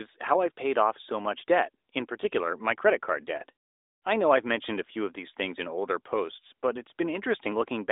is how I've paid off so much debt, in particular, my credit card debt. I know I've mentioned a few of these things in older posts, but it's been interesting looking